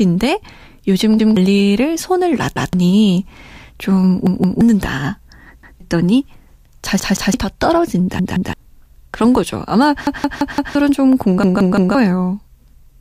체질인데 요즘 관리를 손을 놨더니 좀 옷이 안 맞는다. 그랬더니 자신감이 더 떨어진다. 그런 거죠. 아마 여성분들은 좀 공감을 하실 거예요.